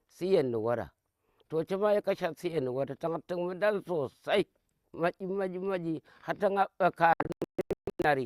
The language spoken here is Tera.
siyan ni wara to chema shi kashar suyen nu wara tang tik mudan sosai maƙi maƙi maki har ta nga mba kari ni mundi memunari.